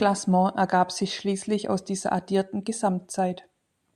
Endklassement ergab sich schließlich aus dieser addierten Gesamtzeit.